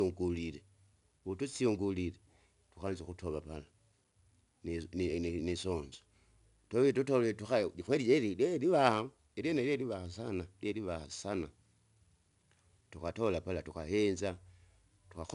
tusyungulile, vutusyungulile, tukanza ukutova pala, nis- ni- ni- nisonzo, tuvie tutolwe tukae jikweli jeri lilivaha ilyene lyeliva sana lyeliva sana! Tukatola pala kukahinza, tukakosya